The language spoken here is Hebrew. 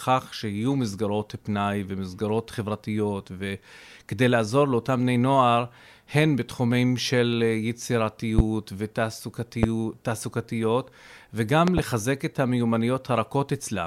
לכך שיהיו מסגרות פנאי ומסגרות חברתיות, וכדי לעזור לאותם בני נוער, הן בתחומים של אה, יצירתיות ותעסוקתיות, וגם לחזק את המיומנויות הרכות אצלם.